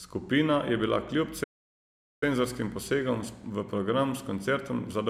Skupina je bila kljub cenzorskim posegom v program s koncertom